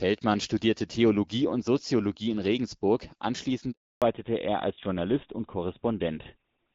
Feldmann studierte Theologie und Soziologie in Regensburg, anschließend arbeitete er als Journalist und Korrespondent.